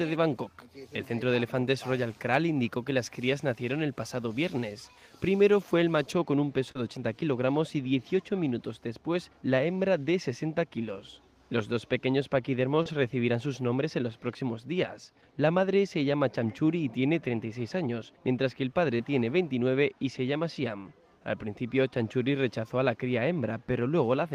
de Bangkok. El centro de elefantes Royal Kral indicó que las crías nacieron el pasado viernes. Primero fue el macho con un peso de 80 kilogramos y 18 minutos después la hembra de 60 kilos. Los dos pequeños paquidermos recibirán sus nombres en los próximos días. La madre se llama Chanchuri y tiene 36 años, mientras que el padre tiene 29 y se llama Siam. Al principio Chanchuri rechazó a la cría hembra, pero luego la aceptó